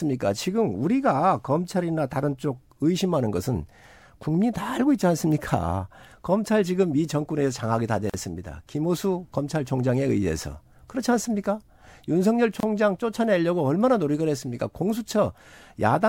받습니까? 지금 우리가 검찰이나 다른 쪽 의심하는 것은 국민이 다 알고 있지 않습니까? 검찰 지금 이 정권에서 장악이 다 됐습니다. 김호수 검찰총장에 의해서. 그렇지 않습니까? 윤석열 총장 쫓아내려고 얼마나 노력을 했습니까? 공수처 야당이